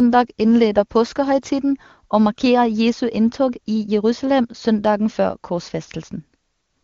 innleder påskehøytiden og markerer Jesu inntog i Jerusalem søndagen før korsfestelsen.